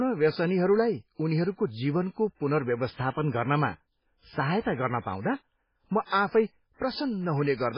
व्यसनीहरूलाई उनीहरूको जीवनको पुनर्व्यवस्थापन गर्नमा सहायता गर्न पाउँदा म आफै प्रसन्न हुने